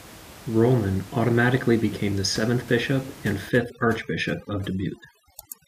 Rohlman automatically became the seventh bishop and fifth archbishop of Dubuque.